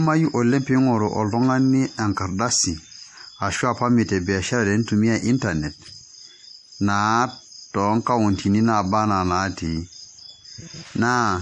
Keidimayu oleng peing'oru oltung'ani enkardasi ashuu permit e biasharacs teneitumia internet naa toonkauntini nabaanaa inaatii naa